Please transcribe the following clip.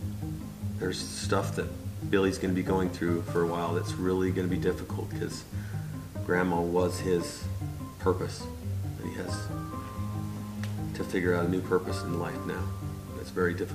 There's stuff that Billy's going to be going through for a while that's really going to be difficult because grandma was his purpose. And he has to figure out a new purpose in life now. That's very difficult.